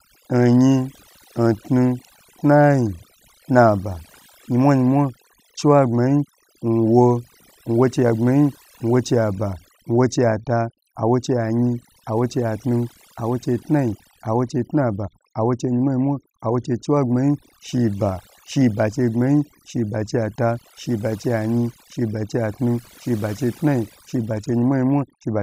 nyi ntu tnayi tnaba yimwa yinmwa chiwagbayin nwo awo nwochegbamayi nwo chuba nwocheta awocheyin awochetun awochetnayi awoche tnaba awocheyimwa yinmwa awoche chiwagbayi shiba shiba chegbmayi shiba cheta shibacheyin shiba chetu shibi chetnayin shibacheyimwa yimwa shiba